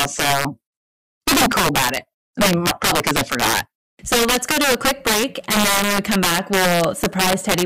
also, they've been cool about it. I mean, probably because I forgot. So let's go to a quick break. And then when we come back, we'll surprise Teddi